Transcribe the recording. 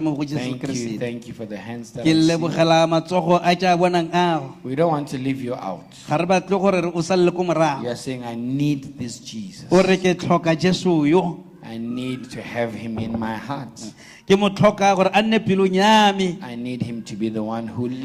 Thank you, thank you for the hands that I see. We don't want to leave you out. You are saying, I need this Jesus. I need to have him in my heart. I need him to be the one who